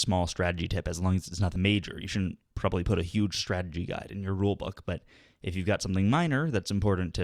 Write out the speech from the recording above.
small strategy tip as long as it's nothing major. You shouldn't probably put a huge strategy guide in your rule book, but if you've got something minor that's important